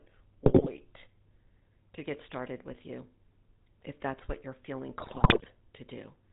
wait to get started with you if that's what you're feeling called to do.